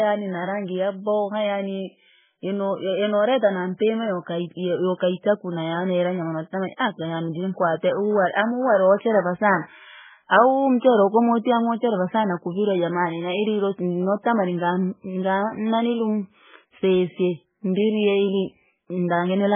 yani narangi yaboha yaani, yono yanoreta na mpima yokai yokaitakuna yaani iranyama wonotamani aka yami denkwate uhu wari amu uhu wari wocherewa sana. Au! Mchere uko motwi amu wochereva sana kuvirwa jamani na iri irosti ninotamani ngam ngamuu mnaniliuu sisi, ndirye ili ndange ni